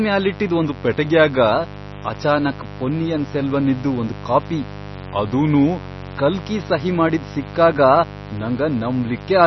ಮ್ಯಾಲಿಟ್ಟಿದ್ ಒಂದ ಪೆಟಗ್ಯಾಗ ಅಚಾನಕ್ ಪೊನ್ನಿಯಿನ್ ಸೆಲ್ವನ್ನಿನ್ದು ಒಂದ್ ಕಾಪಿ ಅದೂನೂ ಕಲ್ಕಿ ಸಹಿ ಮಾಡಿದ್ ಸಿಕ್ಕಾಗ ನಂಗ ನಂಬ್ಲಿಕ್ಕೇ